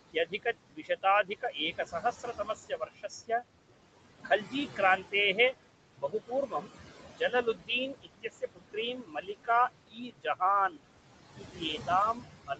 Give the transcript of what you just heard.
नवत्यधिकद्विशताधिकएकसहस्रतमस्य वर्षस्य खल्जीक्रान्तेः बहुपूर्वं जललुद्दीन् इत्यस्य पुत्रीं मलिका ई जहान् इत्येतां अलावुद्दीन्